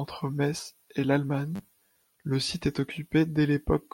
entre Metz et l'Allemagne, le site est occupé dès l'époque